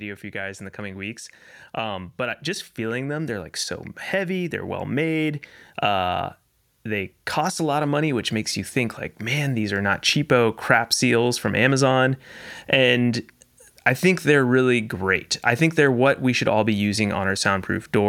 video for you guys in the coming weeks. Um, but just feeling them, they're like so heavy, they're well made. Uh, they cost a lot of money, which makes you think like, man, these are not cheapo crap seals from Amazon. And I think they're really great. I think they're what we should all be using on our soundproof